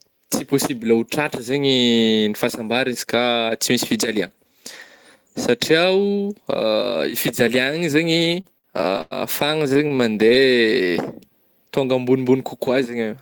tsy possible ho tratra zegny ny fahasambaragna izy ka tsy misy fijaliagna satria oh, fijaliagna igny zegny afahagna zegny mande tônga ambonimbony kokoa zegny